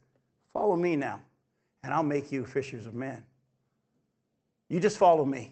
Follow me now, and I'll make you fishers of men. You just follow me.